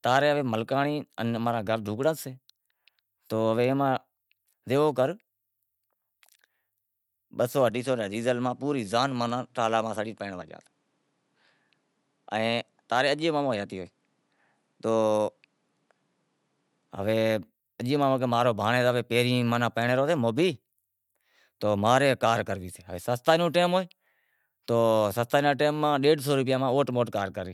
تا رے ملکانڑی ان گھر ڈھکڑا سیں تو ہوے اماں جیوو کر بہ سو اڈھائی سو رے ڈیزل ماں پوری زان ٹرالا ماں سڑی پرنڑائڑ گیا تاں رے اجیو مامو حیاتی ہوئے، اجیو مامو کہے ماں رو بھانڑیجو پہری پرنڑے ریو سے موبھی، تو ماں رے کار کر، تو سستائی رو ٹیم ہوئے، سستائی رے ٹیم ماں ڈیڈہ سو روپیاں ماں اوٹ موٹ کار کری،